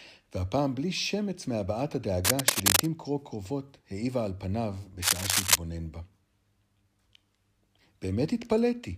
והפעם בלי שמץ מהבעת הדאגה שלעיתים קרוא קרובות העיבה על פניו בשעה שהתבונן בה. באמת התפלאתי,